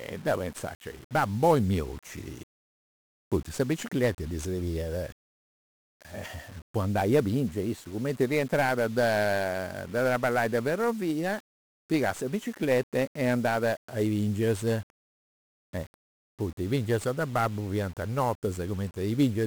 Deu penzau, babbu 'ocit, poita sa bicicreta ddi srebiat po andai a bingia, e issu cumenti rientrat de de traballai de ferrovia, pigat sa bicicreta e andat a i bingias. Poita i' bingias de babbu fiant notas cumenti i' bingias